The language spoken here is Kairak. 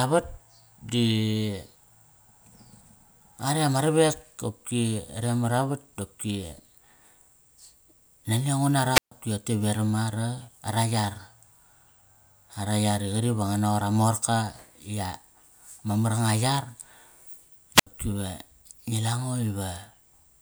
maravat di are ama ravek kopki re maravat dopki nani ango nara opki rote veram ara, ara yar. Ara yar i qari va ngan naqot amorka ia, ma mar nga a yar dopki va ngi la ngo iva